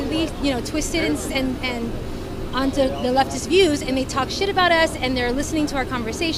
completely, you know, twisted and, and, and onto the leftist views and they talk shit about us and they're listening to our conversations